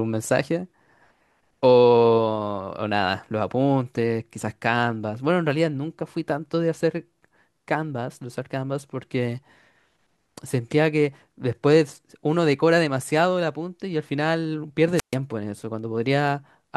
mensaje. O, o nada, los apuntes, quizás Canvas. Bueno, en realidad nunca fui tanto de hacer Canvas, de usar Canvas, porque sentía que después uno decora demasiado el apunte y al final pierde tiempo en eso, cuando podría